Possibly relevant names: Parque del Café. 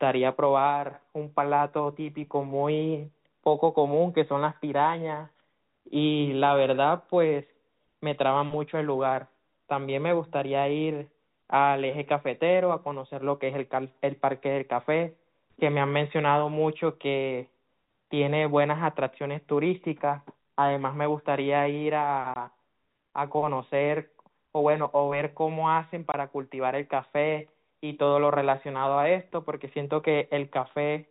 gustaría probar un plato típico muy poco común, que son las pirañas. Y la verdad, pues me traba mucho el lugar. También me gustaría ir al eje cafetero a conocer lo que es el, cal- el Parque del Café que me han mencionado mucho que tiene buenas atracciones turísticas. Además, me gustaría ir a, a conocer o bueno, o ver cómo hacen para cultivar el café y todo lo relacionado a esto, porque siento que el café